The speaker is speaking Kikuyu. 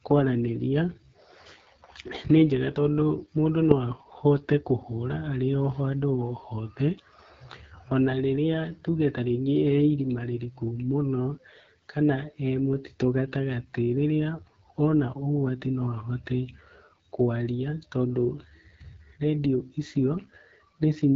kwaranĩria nĩ njega tondũ mũndũ no ahote kũhũra arĩ o handũ o hothe ona rĩrĩa tuge ta rĩngĩ e irima rĩriku mũno, kana e mũtitũ gatagatĩ, rĩrĩa ona ũgwati no ahote kwaria tondũ redio icio